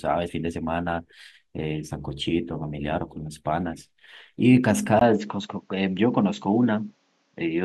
sabes, fin de semana, eh, sancochito, familiar o con las panas. Y cascadas, conozco- eh, yo conozco una, he ido